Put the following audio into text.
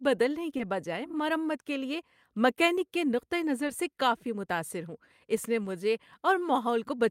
بدلنے کے بجائے مرمت کے لیے میکینک کے نقطہ نظر سے کافی متاثر ہوں۔ اس نے مجھے اور ماحول کو